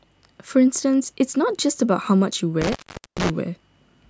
for instance it's not just about how much you wear wear